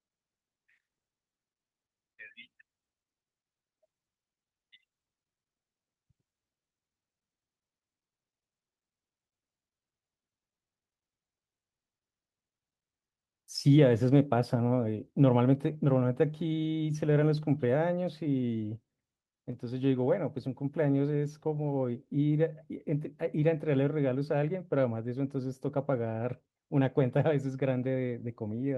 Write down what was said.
Sí, a veces me pasa, ¿no? Eh, normalmente, normalmente aquí celebran los cumpleaños y Entonces yo digo, bueno, pues un cumpleaños es como ir, a- i- entre- a- ir a entregarle regalos a alguien, pero además de eso entonces toca pagar una cuenta a veces grande de, de comida,